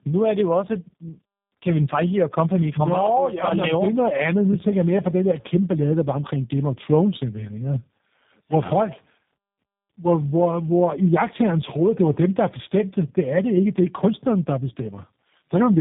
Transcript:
Nu er det jo også Kevin Feige og company fra Nå, Marvel, der jamen, laver... det er noget andet. Nu tænker jeg mere på det der kæmpe lade, der var omkring Game of Thrones, simpelthen, ikke? Hvor ja. folk... Hvor, hvor, hvor jagtherren troede, det var dem, der bestemte. Det er det ikke. Det er kunstneren, der bestemmer. Så kan man være